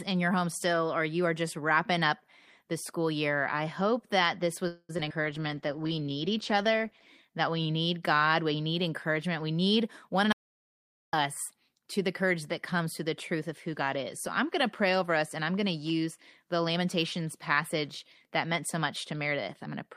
in your home still or you are just wrapping up the school year, I hope that this was an encouragement that we need each other, that we need God, we need encouragement, we need one another us to the courage that comes to the truth of who God is. So I'm going to pray over us and I'm going to use the Lamentations passage that meant so much to Meredith. I'm going to pray